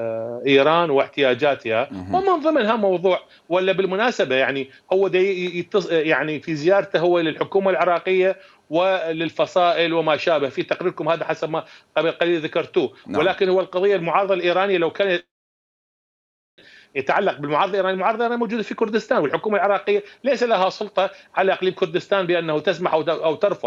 ايران واحتياجاتها ومن ضمنها موضوع ولا بالمناسبه يعني هو يعني في زيارته هو للحكومه العراقيه وللفصائل وما شابه في تقريركم هذا حسب ما قبل قليل ذكرتوه نعم. ولكن هو القضيه المعارضه الايرانيه لو كان يتعلق بالمعارضه الايرانيه، المعارضه الايرانيه موجوده في كردستان والحكومه العراقيه ليس لها سلطه على اقليم كردستان بانه تسمح او ترفض.